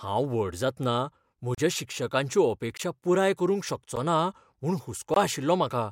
हांव व्हड जातना म्हज्या शिक्षकांच्यो अपेक्षा पुराय करूंक शकचोना म्हूण हुसको आशिल्लो म्हाका.